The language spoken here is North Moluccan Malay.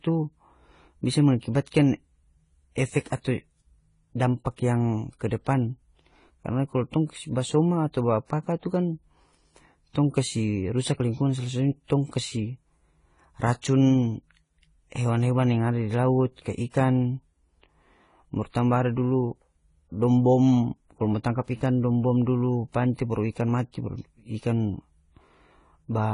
tu bisa mengakibatkan efek atau dampak yang ke depan karna kalu tong kas ba soma atau ba paka tu kan tong kasi rusak lingkungan tong kasi racun hewan-hewan yang ada di laut kaya ikan baru tamba ada dulu dong bom kalu mo tangkap ikan dong bom dulu pante baru ikan mati baru ikan ba